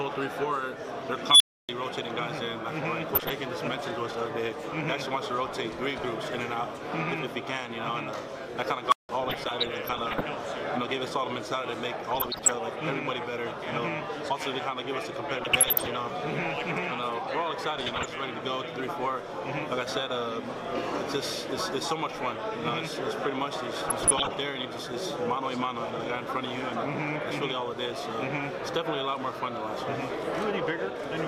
whole three four, they're rotating guys in. Like mm-hmm. Coach Aiken just mentioned to us the other day, mm-hmm. he actually wants to rotate three groups in and out if, mm-hmm. if he can. You know, and uh, that kind of all excited and kind of you know gave us all the mentality to make all of each other, like everybody better. You know, mm-hmm. also to kind of give us a competitive edge. You know, you mm-hmm. uh, know we're all excited. You know, it's ready to go three four. Mm-hmm. Like I said, uh, it's just it's, it's so much fun. You know, it's, it's pretty much just, just, go out there and you just it's mano a mano, you know, the guy in front of you, and mm-hmm. that's really all it is. So it's definitely a lot more fun than last year. You any bigger than you